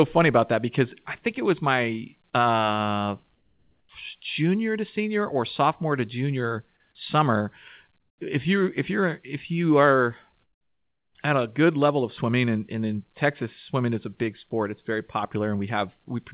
funny about that because I think it was my uh, junior to senior or sophomore to junior summer. If you if you're if you are at a good level of swimming and, and in Texas swimming is a big sport. It's very popular and we have we